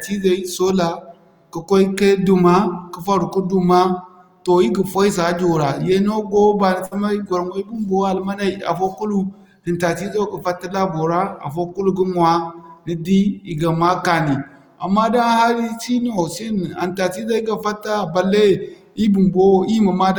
haŋtaacizey soola, ka koy ka duma, ka faru ka duma. Toh ir ga foy saajo ra, yeeno go baani samay, gwarŋay bumbo almaney afookul haŋtaacizey ga fatta laabo ra, afo kul ga ŋwaa, ni di i ga ma kaani. Amma da hari sino sin, haŋtaacizey ga fatta balle ir bumbo ir ma'ma